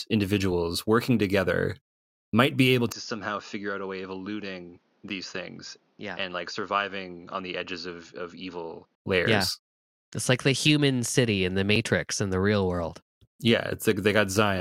individuals working together might be able to somehow figure out a way of eluding these things, yeah, and like surviving on the edges of of evil layers. Yeah. It's like the human city in the Matrix in the real world. Yeah, it's like they got Zion